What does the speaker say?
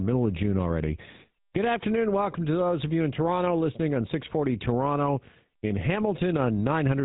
middle of June already. Good afternoon. Welcome to those of you in Toronto listening on 640 Toronto, in Hamilton on 900